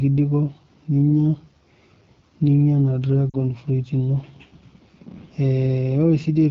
tenkijiko ninya ena dragon fruit ino. Ore